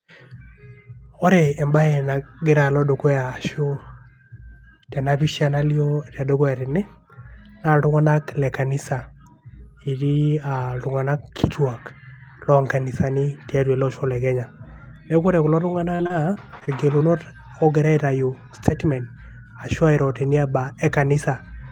Ore embae nagira alo dukuya ashu tena pisha nalio tedukuya tene naa iltunganak le kanisa . etii aa iltunganak kituaak loonkanisani tiatua ele osho le Kenya. niaku ore kuo tunganak naa irgelunot ogira aitayu statement ashu airo teniaba e kanisa.